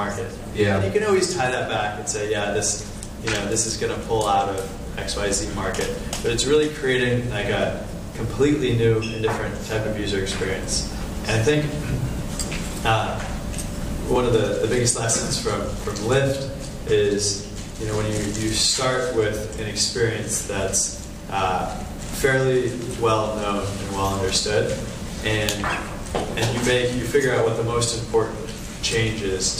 market. Yeah. And you can always tie that back and say, yeah, this you know, this is going to pull out of XYZ market. But it's really creating like a completely new and different type of user experience. And I think uh, one of the, the biggest lessons from, from Lyft is, you know, when you, you start with an experience that's uh, fairly well known and well understood, and and you make you figure out what the most important change is